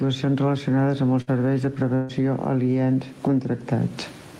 actuacions relacionades amb els serveis de prevenció aliens contractats.